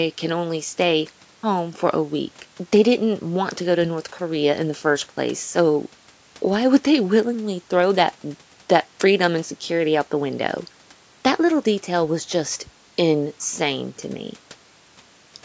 they can only stay home for a week? They didn't want to go to North Korea in the first place, so why would they willingly throw that that freedom and security out the window? That little detail was just insane to me.